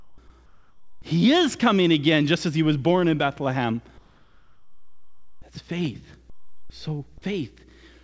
He is coming again, just as he was born in Bethlehem. That's faith. So, faith.